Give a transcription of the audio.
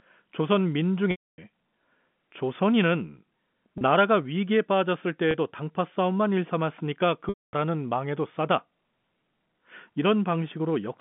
조선 민중에게 조선인은 나라가 위기에 빠졌을 때에도 당파 싸움만 일삼았으니까 그 나라는 망해도 싸다. 이런 방식으로 역사